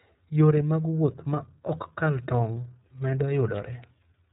Yore mag wuoth ma ok kal tong' medo yudore.